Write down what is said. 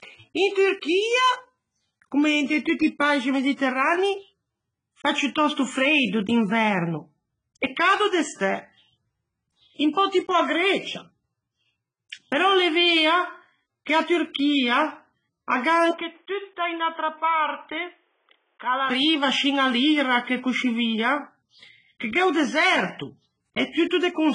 In Turchia, comme inte tutti i paixi mediterranei, fa ciutòsto freido d'inverno, e cado de stæ. Un pö tipo a Grecia: Però l'é veo che a Turchia, a gh'à anche tutta unn'atra parte, che a l'arriva scin à l'Irak e coscì via, che gh'é o deserto, e tutto de